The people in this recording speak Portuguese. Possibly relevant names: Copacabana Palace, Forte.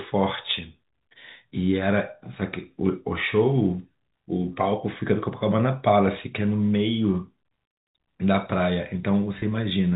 Forte. E era, só que o, o show, o palco fica no Copacabana Palace, que é no meio da praia. Então, você imagina,